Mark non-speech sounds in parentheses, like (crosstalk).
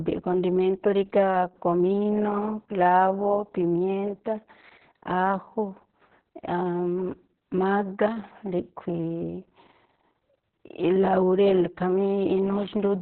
gu̱bi̱ꞌ, kondiméntú, rígá komínó, klávó, pimiéntá, ájó, (hesitation) mágá, ríꞌkhui̱ laurél khamí inúú xndúdii